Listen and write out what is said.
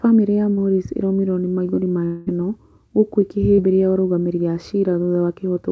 Bamĩrĩ ya Morris ĩraumirwo nĩ maithori ma gĩkeno gũkũ ĩkĩhĩmbĩria arũgamĩrĩri a ciira thutha wa kĩoho